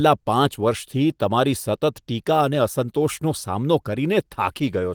પાંચ વર્ષથી તમારી સતત ટીકા અને અસંતોષનો સામનો કરીને થાકી ગયો